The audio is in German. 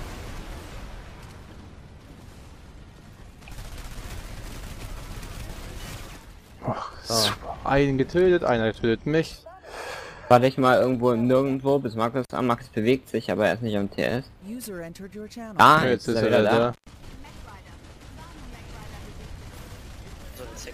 Ach, super. Einen getötet, einer getötet mich. Warte ich mal irgendwo nirgendwo, bis Markus an. Ah, Max bewegt sich, aber er ist nicht am TS. Ah, jetzt, jetzt ist er wieder da. da.